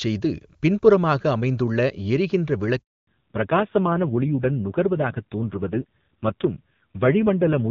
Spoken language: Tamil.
செய்து பின்புறமாக அமைந்துள்ள எரிகின்ற விளக்கின் பிரகாசமான ஒளியுடன் நுகர்வதாகத் தோன்றுவது மற்றும் வழி மண்டல